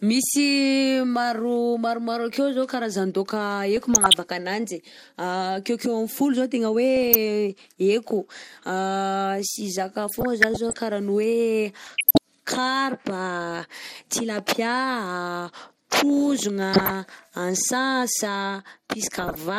Misy maro maromaro akeo zao karazan-daoka haiko magnavaka ananjy, akeokeo am'folo zao tegna hoe haiko: sy hizaka foagna za zao karaha ny hoe karpa, tilapia, trozogna, ansasa,